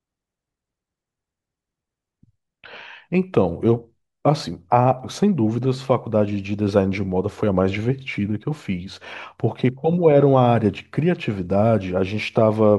Então, eu, assim, a, sem dúvidas, faculdade de design de moda foi a mais divertida que eu fiz, porque como era uma área de criatividade, a gente estava